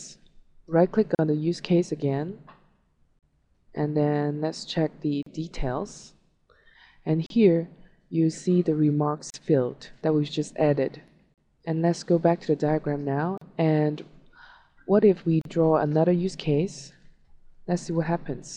Right click on the use case again. And then let's check the details. And here, you see the remarks field that we've just added. And let's go back to the diagram now. And what if we draw another use case? Let's see what happens.